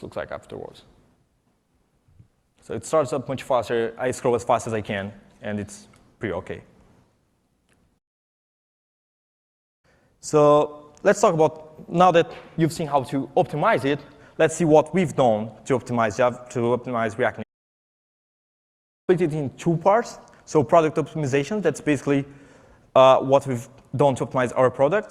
looks like afterwards. So it starts up much faster. I scroll as fast as I can, and it's pretty OK. So let's talk about, now that you've seen how to optimize it, let's see what we've done to optimize, to optimize React split it in two parts. So product optimization, that's basically uh, what we've done to optimize our products,